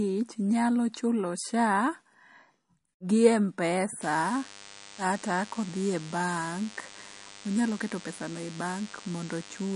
tich nyalo chulo SHA gi mpesa kata kodhi e bank onyalo keto pesano e bank mondo